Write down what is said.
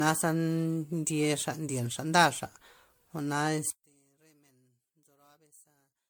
jwa'naza ndyexa ndyenxa ndaxa jwa'na este nly re men nzo ro'a bes'a